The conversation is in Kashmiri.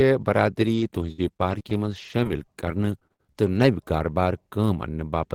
چھے٘ برادری تٗہنزِ پاركہِ منز شٲمِل كرنہٕ تہٕ نٕو كابٲرِ كٲم اننہٕ باپت